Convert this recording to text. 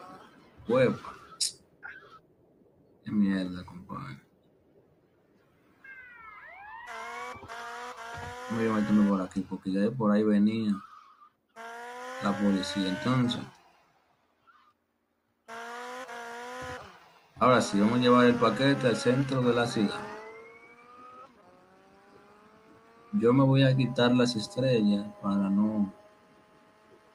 huepa qué mierda compadre voy a meterme por aquí porque ya de por ahí venía la policía entonces Ahora sí, vamos a llevar el paquete al centro de la ciudad. Yo me voy a quitar las estrellas para no...